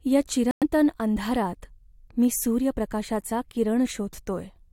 या चिरंतन अंधारात मी सूर्यप्रकाशाचा किरण शोधतोय.